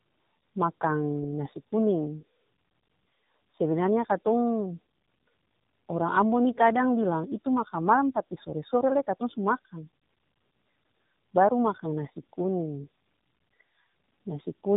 makang nasi kuning, sebenarnya katong orang ambon nih kadang bilang itu makan malam tapi sore-sore lai katong su makang, baru makan nasi kuning. Nasi